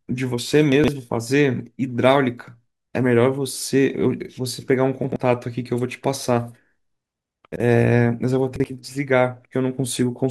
de você mesmo fazer hidráulica, é melhor você eu- você pegar um contato aqui que eu vou te passar. É, mas eu vou ter que desligar, porque eu não consigo